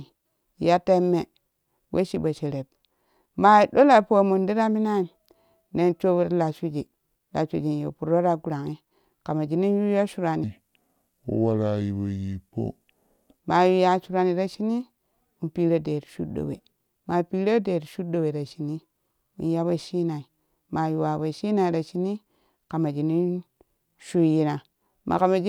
ya temme we chiɓo sheeri mai ɗo lapo mum tira minaim nen shuki tila shuji hashujii yo turro ta guran kama shunun yuyo surani we wara ya she yippo ma yuyya surani ta shunii in piro ɗet shudɗowe ma piro det shuddo we ta shunii ƙama shunin shuiyina makama